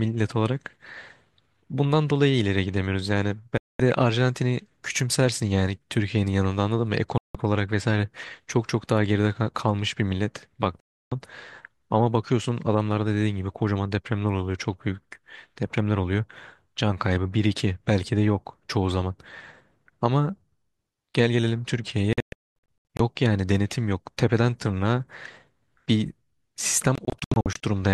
millet olarak Bundan dolayı ileri gidemiyoruz yani. de Arjantin'i küçümsersin yani Türkiye'nin yanında anladın mı? Ekonomik olarak vesaire çok çok daha geride ka- kalmış bir millet baktığın zaman. Ama bakıyorsun adamlarda dediğin gibi kocaman depremler oluyor. Çok büyük depremler oluyor. Can kaybı bir iki belki de yok çoğu zaman. Ama gel gelelim Türkiye'ye yok yani denetim yok. Tepeden tırnağa bir sistem oturmamış durumda